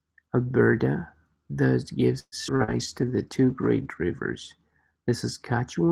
Alberta thus gives rise to the two great rivers, the Saskatchewan